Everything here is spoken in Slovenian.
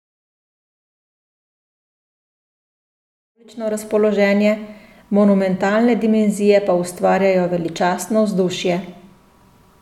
Pretežno zamolkle barve nas ponesejo v melanholično razpoloženje, monumentalne dimenzije pa ustvarjajo veličastno vzdušje.